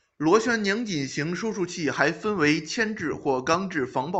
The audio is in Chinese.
螺旋拧紧型收束器还分为铅制或钢制防爆